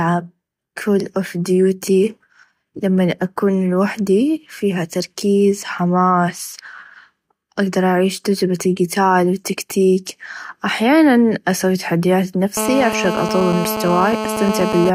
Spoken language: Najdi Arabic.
ألعب كل Ofdute لمن اكون لوحدي فيها تركيز حماس أقدر أعيش تچربه الجيتار و التكتيك أحيانا أسوي تحديات لنفسي عشان أطور مستواي أستمتع